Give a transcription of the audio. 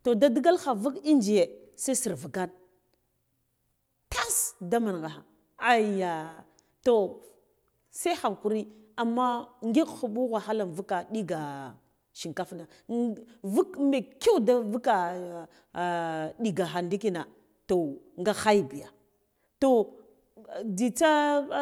toh da digalkha vuk engi se sufa gan tas damanga kha ayya to se hankuri amma ngik khuɓu wahala invuka ɗiga shikafna vuk mekyau da vuka ɗigakha ndikina toh ga ghaibiya toh nzitsa